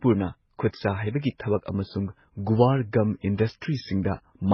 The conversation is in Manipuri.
ꯖꯣꯙꯄꯨꯔꯅ ꯈꯨꯠꯁꯥ ꯍꯩꯕꯒꯤ ꯊꯕꯛ ꯑꯃꯁꯨꯡ ꯒꯨꯋꯥꯔ ꯒꯝ ꯏꯟꯗꯁꯇ꯭ꯔꯤꯁꯤꯡꯗ